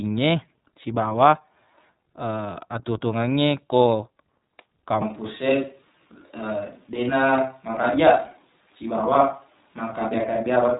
sijingnge sibawa atuwo-tuwongengnge ko kampus e deq namakanjaq sibawa makkabbeang wettu